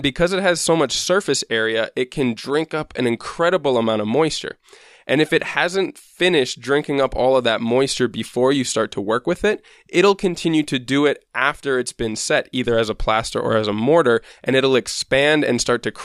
because it has so much surface area, it can drink up an incredible amount of moisture. And if it hasn't finished drinking up all of that moisture before you start to work with it, it'll continue to do it after it's been set, either as a plaster or as a mortar, and it'll expand and start to